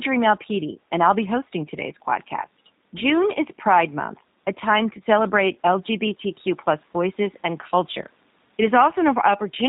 Malpiede, and I'll be hosting today's quadcast. June is Pride Month, a time to celebrate LGBTQ plus voices and culture. It is also an opportunity